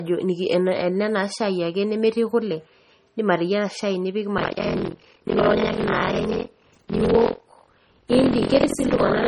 najo ena naa shai ake nemetii kule indim ateyiera shai nipik majani nironyaki inaare enye niwok. Ketii sii iltung'ana